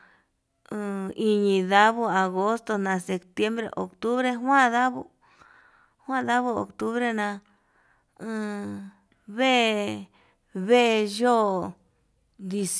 iñi ndavuu agosto ña septiembre, octubre, ndadavo njuan ndavo octubre na emm vee vee yo'ó